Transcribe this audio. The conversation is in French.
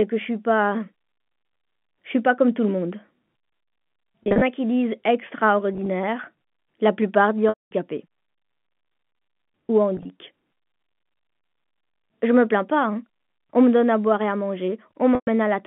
que je suis pas. Je suis pas comme tout le monde. Il y en a qui disent extraordinaire, la plupart disent handicapé. Ou handic. Je me plains pas, hein. On me donne à boire et à manger, on m'emmène à la